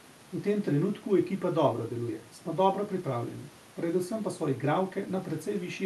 V tem trenutku ekipa dobro deluje, smo dobro pripravljeni, predvsem pa so igralke na precej višji